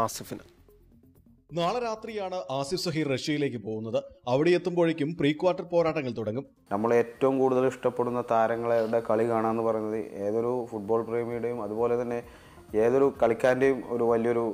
ആസിഫിന് നാളെ രാത്രിയാണ് ആസിഫ് സഹീർ റഷ്യയിലേക്ക് പോകുന്നത് അവിടെ എത്തുമ്പോഴേക്കും പ്രീ ക്വാർട്ടർ പോരാട്ടങ്ങൾ തുടങ്ങും നമ്മൾ ഏറ്റവും കൂടുതൽ ഇഷ്ടപ്പെടുന്ന താരങ്ങളുടെ കളി കാണാമെന്ന് പറയുന്നത് ഏതൊരു ഫുട്ബോൾ പ്രേമിയുടെയും അതുപോലെ തന്നെ ഏതൊരു കളിക്കാരൻ്റെയും ഒരു വലിയൊരു